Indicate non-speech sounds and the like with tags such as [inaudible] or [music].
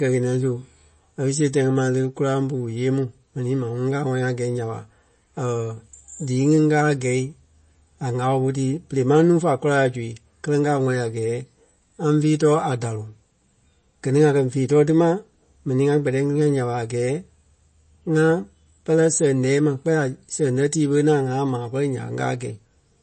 kɛ-ɣeniɛi su e siɣe tãi ŋí ma e lí kóraŋ puu yêei mu. M̀ɛni maa ŋuŋ ŋgaa wɛ́li ŋa ŋ́gɛ nya ɓa [hesitation] dii ŋí ŋgaa gɛi a ŋâla woo ɓo tii berei máŋ nuu fá kula la zu kɛ́lɛ ŋgaa wɛli a gɛɛ ŋa fii-too a daloŋ. Gɛ ni ŋa kɛ́ fíi-too ti ma, m̀ɛnii ŋa kpɛtɛ ŋili-ŋa nya ɓa a gɛɛ ŋa pɛlɛ sɛŋ lɛɛi ma kpɛɛ la sɛŋ lɛ́ tii ɓé ŋaŋ ŋa maa kɔ́ri nya ɓé ŋgaa gɛ̀i.